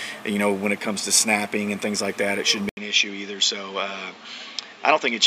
and, you know when it comes to snapping and things like that it shouldn't be an issue either so uh, I don't think it